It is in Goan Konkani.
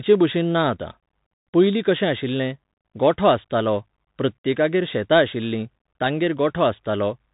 पयलिंचेबशेन ना आतां. पयलीं कशें आशिल्लें, गोठो आसतालो, प्रत्येकागेर शेतां आशिल्लीं, तांगेर गोठो आसतालो,